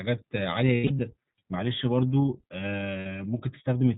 حاجات آه، عاليه جدا معلش برضو آه، ممكن تستخدم